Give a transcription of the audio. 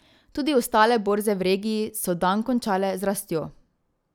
Tudi ostale borze v regiji so dan končale z rastjo.